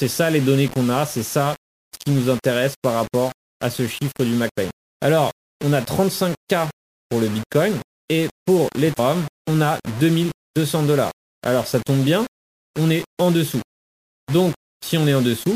C'est ça les données qu'on a, c'est ça ce qui nous intéresse par rapport à ce chiffre du max pain. Alors, on a 35K pour le Bitcoin et pour l'Ethereum, on a 2200 dollars. Alors, ça tombe bien, on est en dessous. Donc, si on est en dessous,